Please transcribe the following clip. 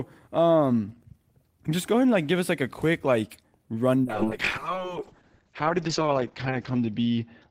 um, just go ahead and like give us like a quick like rundown, like how how did this all like kind of come to be?